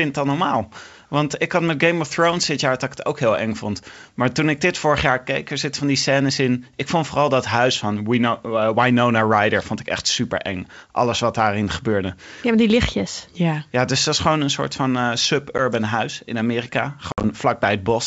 vind dan normaal. Want ik had met Game of Thrones dit jaar dat ik het ook heel eng vond. Maar toen ik dit vorig jaar keek, er zitten van die scènes in. Ik vond vooral dat huis van Winona eh, Ryder vond ik echt super eng. Alles wat daarin gebeurde. Ja, maar die lichtjes. Ja, ja dus dat is gewoon een soort van uh, suburban huis in Amerika. Gewoon vlakbij het bos.